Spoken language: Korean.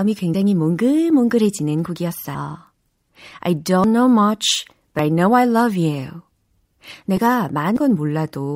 굉장히 몽글몽글해지는 곡이었어요. I don't know much, but I know I love you. 내가 많은 건 몰라도